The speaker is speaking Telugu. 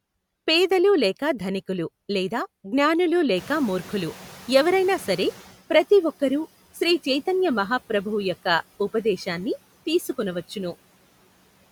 పేదలు లేక ధనికులు లేదా జ్ఞానులు లేక మూర్ఖులు, ఎవరైనా సరే ప్రతి ఒక్కరూ శ్రీ చైతన్య మహా ప్రభువు యొక్క ఉపదేశాన్ని తీసుకొనవచ్చును.